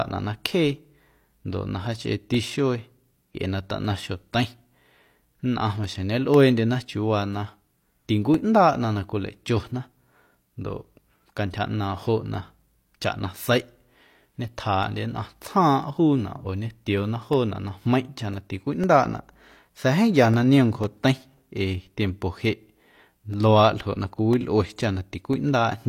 na cjee ndoꞌ jaachꞌeeti xuee ee na taꞌnaⁿ xjoteiⁿ nnꞌaⁿ maxjeⁿ ñelꞌueeꞌndyena chiuuwaa na tincwiꞌndaaꞌ ꞌnaⁿ na cwileichona ndoꞌ cantyja ꞌnaaⁿꞌ joꞌ na chaꞌ na seiꞌ ñetjaaꞌndye nnꞌaⁿ tsjaaⁿꞌ juunaꞌ oo ñetioona joonaꞌ yuu na jmeiⁿꞌ chaꞌ na tincwiꞌndaaꞌnaꞌ sa̱a̱ jeeⁿ na niom ncjoteiⁿ ee tiempo jeꞌ luaaꞌ ljoꞌ na cwiwilꞌue chaꞌ na tincwiꞌndaaꞌ